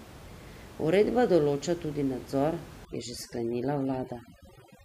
Uredba določa tudi nadzor, je še sklenila vlada.